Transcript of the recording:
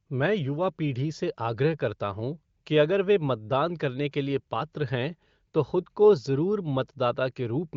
मैं युवा पीढ़ी से आग्रह करता हूँ कि अगर वे मतदान करने के लिए पात्र हैं तो ख़ुद को ज़रूर मतदाता के रूप